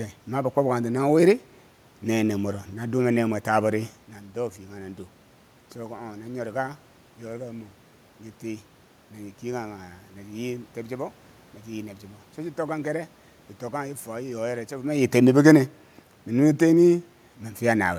mabo kwob kangti no weri neye ner mwero no dome nere mweu tabo di no dofiye kanghe nando choke ong nonyori ka, yori kabo mo nyiti naghi keyekanghi kaghe nachi yi teb chebo, nachi yi nebchebbo chochi tokkankere chitokaghe chifo chiyoyere cho bomayi tebmebo kene menune teemi minfiya nawiye